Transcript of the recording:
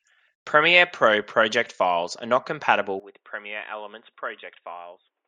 Premiere Pro project files are not compatible with Premiere Elements projects files.